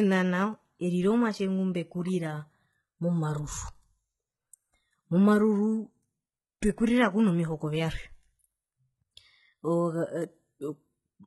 nao erire omwatje ngumbekurira momaruru momaruru twekurira kweno mihoko vyarwe